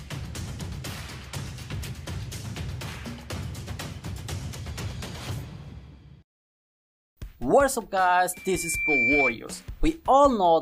What's up guys, this is Pro Warriors. We all know